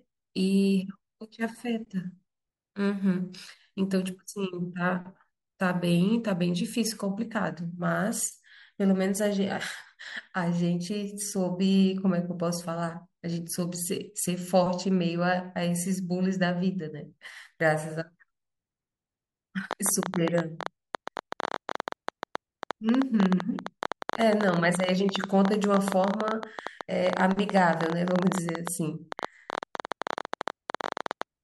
E o que afeta. Uhum. Então, tipo assim, tá, tá bem, tá bem difícil, complicado, mas pelo menos a, ge- a gente soube, como é que eu posso falar? A gente soube ser, ser forte em meio a, a esses bullies da vida, né? Graças Supera. Uhum. É, não, mas aí a gente conta de uma forma é, amigável, né? Vamos dizer assim.